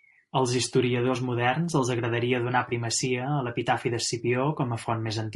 Als historiadors moderns els agradaria donar primacia a l'epitafi d'Escipió com a font més